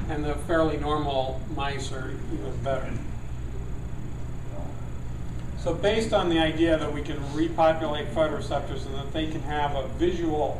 and the fairly normal mice are even better. So based on the idea that we can repopulate photoreceptors and that they can have a visual